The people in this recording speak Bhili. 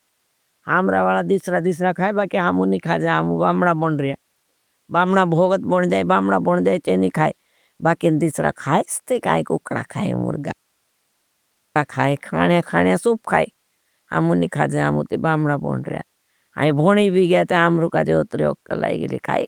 हाम्रा वाला दिशरा दिशरा खाए, बाकिया हमु नी खाजा, हमु बाम्णा बोन रहा। बाम्णा भोगत बोन जाए, बाम्णा बोन जाए, चे नी खाए। बाकिया दिशरा खाए, स्थे काई कुक्रा खाए, मुर्गा खाए, खाणया खाणया सूप खाए। हमु नी खाजा, हमु ती बाम्णा बोन रहा। आई भोनी भी गया थे, हमु काजे उतरे उतरे लाई गिली, खाई